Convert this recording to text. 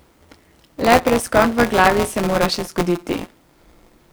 Le preskok v glavi se mora še zgoditi.